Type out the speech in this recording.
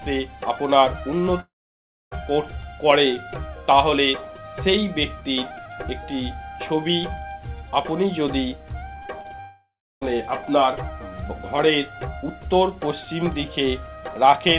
আপনার উন্নতির করে তাহলে সেই ব্যক্তির একটি ছবি আপনি যদি আপনার ঘরের উত্তর পশ্চিম দিকে রাখেন